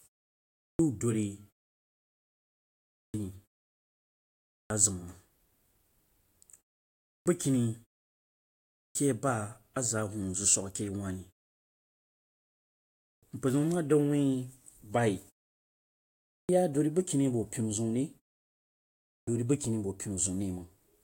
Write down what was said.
baiyi dari baski azinri məng. baskini ke saba yanda a ver awuni wuh swas ke yauwah ri mpar ma sang wuin bai. ya dori bəgkini so pinu zəunri dori kəkini ba pinu zauri mang.